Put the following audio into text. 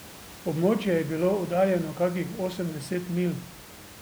Območje je bilo oddaljeno kakih osemdeset milj.